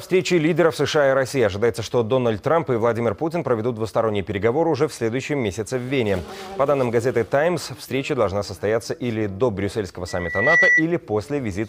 встречи лидеров США и России. Ожидается, что Дональд Трамп и Владимир Путин проведут двусторонние переговоры уже в следующем месяце в Вене. По данным газеты «Таймс», встреча должна состояться или до брюссельского саммита НАТО, или после визита